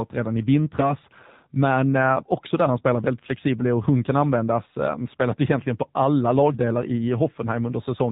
redan i vintras. Men eh, också där han spelar väldigt flexibel och hon kan användas. Eh, spelat egentligen på alla lagdelar i Hoffenheim under säsongen.